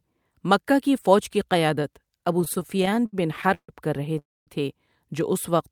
مکہ کی فوج کی قیادت ابو سفیان بن حرب کر رہے تھے جو اس وقت